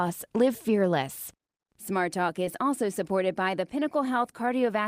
live fearless. Smart Talk is also supported by the Pinnacle Health Cardiovascular